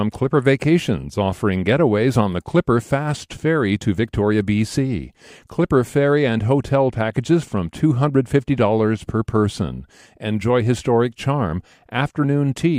Clipper Vacations, offering getaways on the Clipper Fast Ferry to Victoria, BC. Clipper Ferry and hotel packages from $250 per person. Enjoy historic charm, afternoon tea,